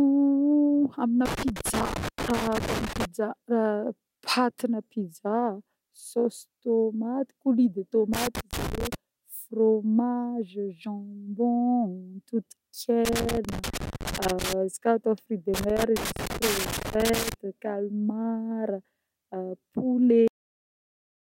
Fangaro-o-o amina pizza atô amin'ny pizza a-patina pizza: sôsy tômaty couli de tomate ozy zareo, frômazy, jambon, totokena, izy koà atô fruits de mer izy misy crevette, calmar, poulet,